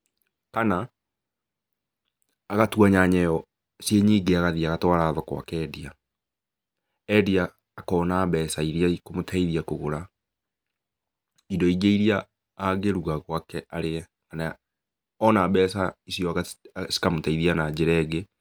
kana agatua nyanya ĩyo ciĩ nyingĩ agathiĩ agatwara thoko akendia, endia akona mbeca iria ikũmũteithia kũgũra indo ingĩ iria angĩgũra arĩe, ona mbeca icio agacihũthĩra na njĩra ĩngĩ